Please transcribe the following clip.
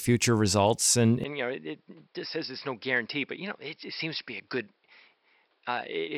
future results, and, and you know it, it, says it's no guarantee, but you know it, it seems to be a good uh, it, it,